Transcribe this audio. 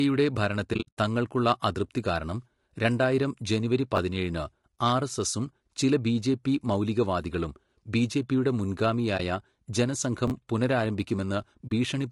ഭരണത്തിൽ തങ്ങൾക്കുള്ള അതൃപ്തി കാരണം രണ്ടായിരം ജനുവരി പതിനേഴിന് ആർഎസ്എസും ചില ബിജെപി മൗലികവാദികളും ബിജെപിയുടെ മുൻഗാമിയായ ജനസംഘം പുനരാരംഭിക്കുമെന്ന്